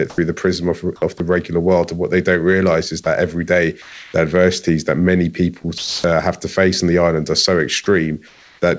it through the prism of, of the regular world. And what they don't realize is that every day, the adversities that many people uh, have to face on the island are so extreme that